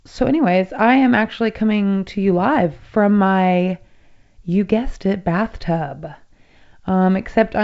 so, anyways, I am actually coming to you live from my, you guessed it, bathtub. Um, except